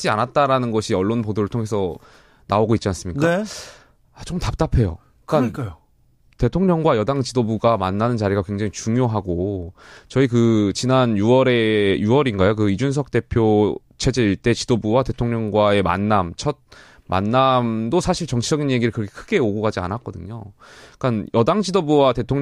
않았다라는 것이 언론 보도를 통해서 나오고 있지 않습니까? 네. 아, 좀 답답해요. 그러니까 그러니까요. 대통령과 여당 지도부가 만나는 자리가 굉장히 중요하고 저희 그 지난 6월에 6월인가요? 그 이준석 대표 체제일 때 지도부와 대통령과의 만남 첫 만남도 사실 정치적인 얘기를 그렇게 크게 오고 가지 않았거든요. 그러니까 여당 지도부와